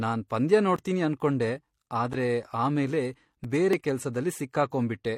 ನಾನ್ ಪಂದ್ಯ ನೋಡ್ತೀನಿ ಅನ್ಕೊಂಡೆ ಆದ್ರೆ ಆಮೇಲೆ ಬೇರೆ ಕೆಲ್ಸದಲ್ಲಿ ಸಿಕ್ಕಾಕೊಂಬಿಟ್ಟೆ.